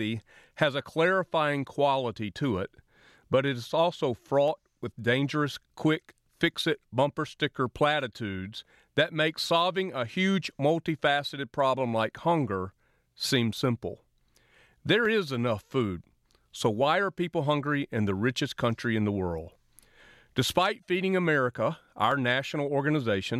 has a clarifying quality to it, but it is also fraught with dangerous, quick, fix it bumper sticker platitudes that make solving a huge, multifaceted problem like hunger seem simple. There is enough food, so why are people hungry in the richest country in the world? Despite Feeding America, our national organization,